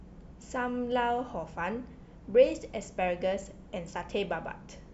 Sam Lau Hor Fun Braised Asparagus and Satay Babat